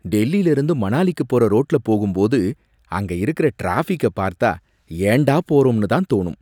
டெல்லில இருந்து மணாலிக்கு போற ரோட்ல போகும் போது, அங்க இருக்குற டிராபிக்க பார்த்தா ஏண்டா போறோம்னு தான் தோணும்.